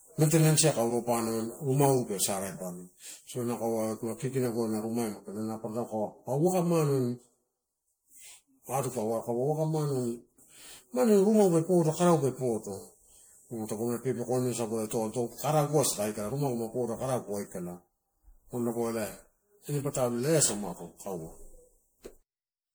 maintenance ai kai iru abana ruma aru pe sarabana. So ela kaua kikinaguai ena eh rumaua paparataim kaua kai uwaka mane, atugu kai uaredia ma taupe uwaka mane ma rumau pe podo karau pe podo. Tu tagu amela pepeko wainasagu ito karagu asa aikala rumagu ma podo karagu logo ela ine patalo elaiasa umado kaua.